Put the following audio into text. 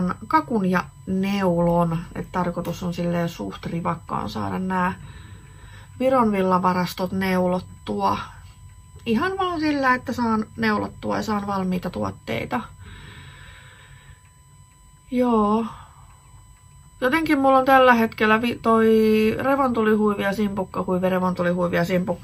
kakun ja neulon. Et tarkoitus on silleen suht rivakkaan saada nämä Vironvillavarastot neulottua. Ihan vaan sillä, että saan neulottua ja saan valmiita tuotteita. Joo. Jotenkin mulla on tällä hetkellä toi revontulihuivi ja simpukkahuivi, revontulihuivi ja simpukkahuivi.